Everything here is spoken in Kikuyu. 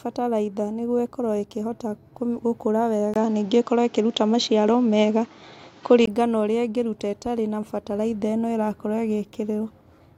bataraitha, nĩguo ĩkorwo ĩkĩhota gũkũra wega, ningĩ ĩkorwo ĩkĩruta maciaro mega, kũringana na ũrĩa ĩngĩruta ĩtarĩ na bataraitha ĩno ĩrakorwo ĩgĩkĩrĩrwo.